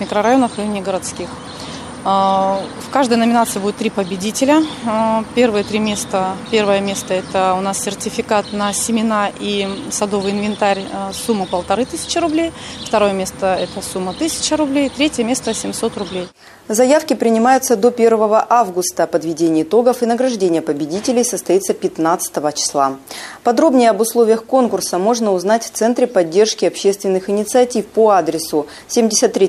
микрорайонах и внегородских. городских. А, в каждой номинации будет три победителя. А, первые три места. Первое место – это у нас сертификат на семена и садовый инвентарь. А, сумма полторы тысячи рублей. Второе место – это сумма тысяча рублей. Третье место – 700 рублей. Заявки принимаются до 1 августа. Подведение итогов и награждение победителей состоится 15 числа. Подробнее об условиях конкурса можно узнать в Центре поддержки общественных инициатив по адресу 73